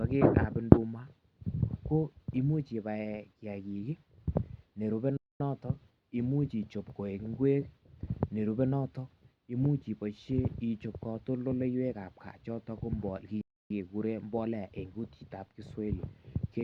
sageg ab ndumaa ko imuuch ibaen kiagik ii nerubee noton imuuchi ichaap koek kweek ii nerubee notoon imuuch ichapeen katoltoleiweek chotoon ko mbolea eng kutit ab kiswahili